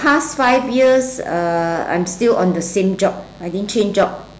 past five years uh I'm still on the same job I didn't change job